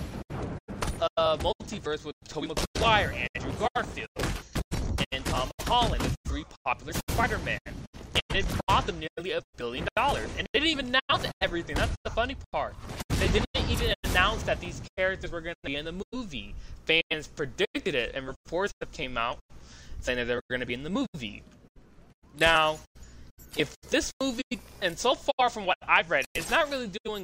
a multiverse with Tobey Maguire, Andrew Garfield, Holland the three popular Spider-Man. And it brought them nearly a billion dollars. And they didn't even announce everything. That's the funny part. They didn't even announce that these characters were going to be in the movie. Fans predicted it, and reports have came out saying that they were going to be in the movie. Now, if this movie, and so far from what I've read, it's not really doing